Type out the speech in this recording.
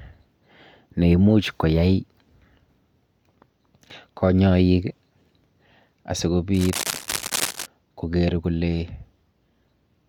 ne imuch koyai konyoik asikobit kokerkole